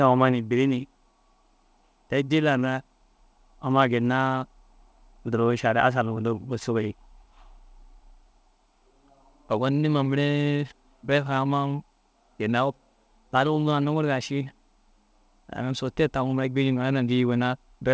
huma ni biri ni te- i jillar re amma ginna duro šari asal hundu busuk ni. Ogon niĩma miree ref amma u ginna u tani unnu a nuŋuruga ši aŋ sotiya taŋuu gîyu mire na bîyuu ginna ref